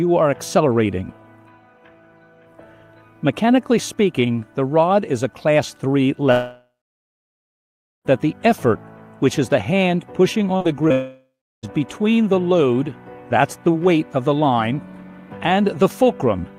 you are accelerating. Mechanically speaking, the rod is a Class 3 lever. that the effort, which is the hand pushing on the grip, between the load, that's the weight of the line, and the fulcrum,